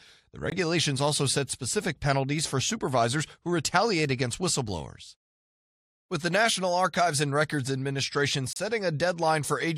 The regulations also set specific penalties for supervisors who retaliate against whistleblowers. With the National Archives and Records Administration setting a deadline for